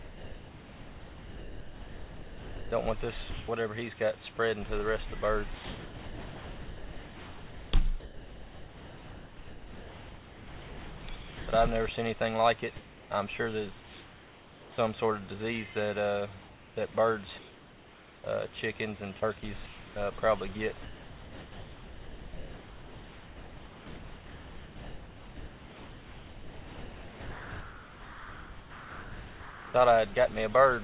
Don't want this, whatever he's got, spreading to the rest of the birds. But I've never seen anything like it. I'm sure that it's, it's some sort of disease that uh, that birds, uh, chickens, and turkeys uh, probably get. Thought I had got me a bird,